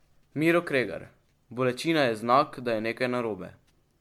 Miro Kregar: "Bolečina je znak, da je nekaj narobe.